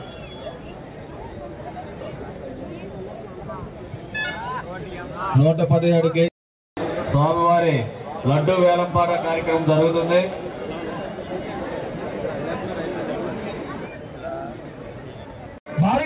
నూట పదిహేడు కేజీ స్వామివారి లడ్డు వేలంపాట కార్యక్రమం జరుగుతుంది భారీ